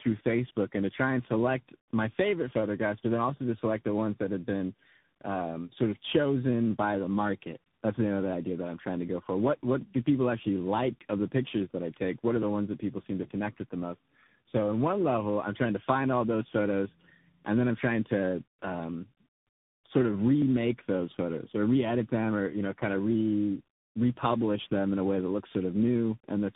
through Facebook and to try and select my favorite photographs, but then also to select the ones that have been um, sort of chosen by the market. That's another idea that I'm trying to go for. What what do people actually like of the pictures that I take? What are the ones that people seem to connect with the most? So, in one level, I'm trying to find all those photos, and then I'm trying to um, sort of remake those photos or re-edit them, or you know, kind of re republish them in a way that looks sort of new and that's